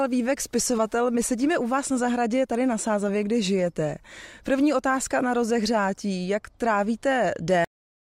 Vývek, spisovatel, my sedíme u vás na zahradě tady na Sázavě, kde žijete. První otázka na rozehřátí, jak trávíte den, potažmo